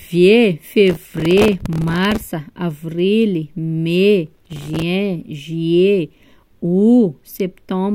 Janvier, Fevrier, Marsa, Avrily, Mey, Juin, Juillet, Août, Septembre,